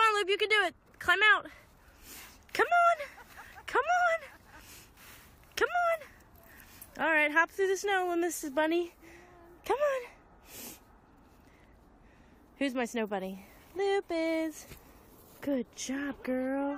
on, Loop, you can do it. Climb out. Come on. Come on. Come on. All right, hop through the snow, Mrs. Bunny. Come on. Who's my snow bunny? Loop is. Good job, girl.